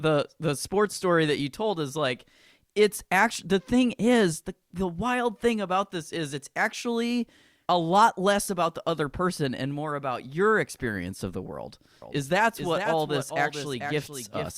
the the sports story that you told is like it's actually the thing is the the wild thing about this is it's actually a lot less about the other person and more about your experience of the world is that's what all this actually gifts us